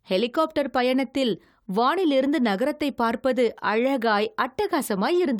ஹெலிகாப்டரில் பயணத்தில், வானில் இருந்து நகரத்தை பார்ப்பது அழகாய் அட்டகாசமாய்